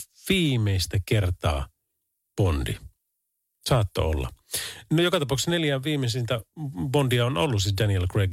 viimeistä kertaa Bondi? Saatto olla. No joka tapauksessa neljä viimeisintä Bondia on ollut siis Daniel Craig